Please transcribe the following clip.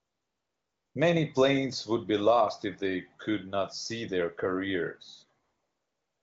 Many planes would be lost if they could not see their carriers.